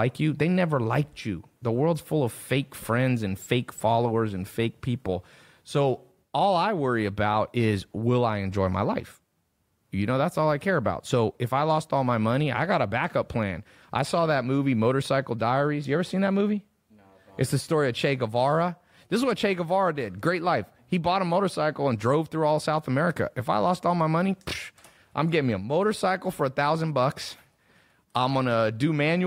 like you, they never liked you. The world's full of fake friends and fake followers and fake people. So all I worry about is will I enjoy my life? You know, that's all I care about. So if I lost all my money, I got a backup plan. I saw that movie, Motorcycle Diaries. You ever seen that movie? No. It's the story of Che Guevara. This is what Che Guevara did. Great life. He bought a motorcycle and drove through all South America. If I lost all my money, I'm getting me a motorcycle for a thousand bucks. I'm gonna do manual